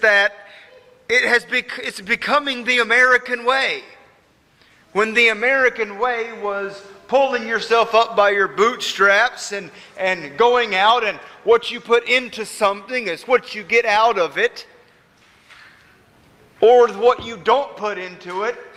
that it has bec it's becoming the American way. When the American way was pulling yourself up by your bootstraps and, and going out, and what you put into something is what you get out of it, or what you don't put into it